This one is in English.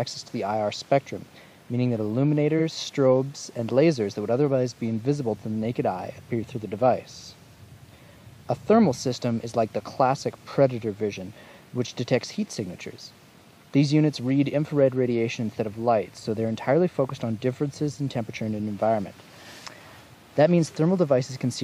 access to the IR spectrum, meaning that illuminators, strobes, and lasers that would otherwise be invisible to the naked eye appear through the device. A thermal system is like the classic predator vision, which detects heat signatures. These units read infrared radiation instead of light, so they're entirely focused on differences in temperature in an environment. That means thermal devices can see